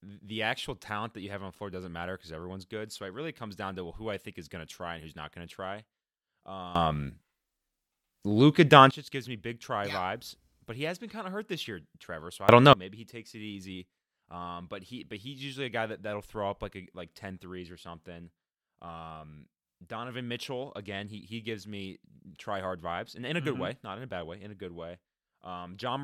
the actual talent that you have on floor doesn't matter because everyone's good. So it really comes down to who I think is going to try and who's not going to try. Um, Luka Doncic gives me big try yeah. vibes, but he has been kind of hurt this year, Trevor. So I don't know. Maybe he takes it easy. Um, but he but he's usually a guy that that'll throw up like a, like 10 threes or something. Um, Donovan Mitchell again, he he gives me try hard vibes and in a good mm-hmm. way, not in a bad way, in a good way. Um, Ja